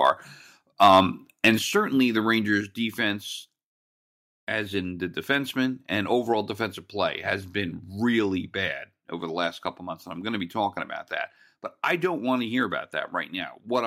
far. Um, and certainly the Rangers' defense, as in the defensemen and overall defensive play, has been really bad over the last couple months. And I'm going to be talking about that. But I don't want to hear about that right now. What